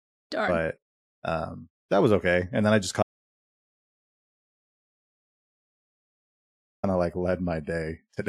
Darn. But um, that was okay. And then I just caught kind of like led my day today.